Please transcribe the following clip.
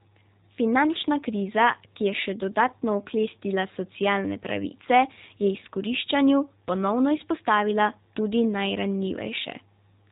Finančna kriza, ki je še dodatno oklestila socialne pravice, je izkoriščanju ponovno izpostavila tudi najranljivejše.